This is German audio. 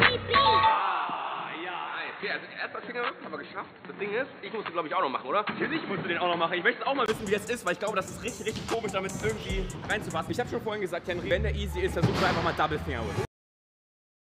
Okay, also erster Finger haben wir geschafft. Das Ding ist, ich muss den glaube ich auch noch machen, oder? Natürlich musst du den auch noch machen. Ich möchte es auch mal wissen, wie das ist, weil ich glaube, das ist richtig, richtig komisch, damit irgendwie reinzupassen. Ich habe schon vorhin gesagt, Henry, wenn der easy ist, versuchst wir einfach mal Double Finger Whip.